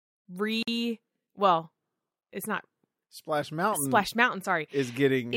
re well, it's not Splash Mountain. Splash Mountain, sorry. Is getting